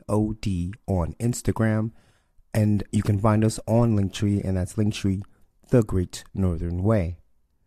POD, on Instagram. And you can find us on Linktree, and that's Linktree, The Great Northern Way.